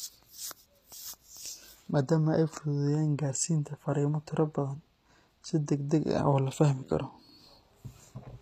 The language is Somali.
maadaama ay fududeynayaan gaarsiinta fariimo tiro badan si degdeg ah oo la fahmi karo.